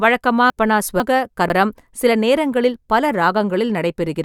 வழக்கமாக கற்பனாசுவரம், சில நேரங்களில் பல ராகங்களில் நடைபெறுகிறது.